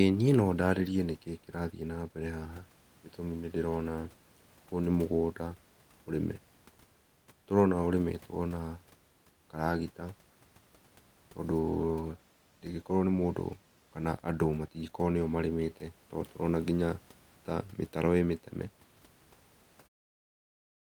niĩ no ndarĩrie nĩkĩĩ kĩrathiĩ na mbere haha nĩ ndĩrona ũyũ nĩ mũgũnda mũrĩme nĩ ndĩrona ũrĩmĩtwo na karagita ,tondũ ndĩngĩkorwo nĩ mũndũ kana andũ matingĩkorwo nĩo marĩmite tondũ nĩtũrona nginya mitaro ĩ mĩteme kwoguo,